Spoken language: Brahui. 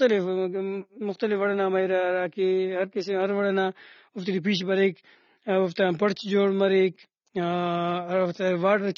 مختلف مختلف وڑ ئنا مریرہ ہراکہ ہرکسے ہر وڑ ئنا اوفتے ٹی پیش بریک ءَ اوفتان پڑچ جوڑ مریک ارافتان وارڈر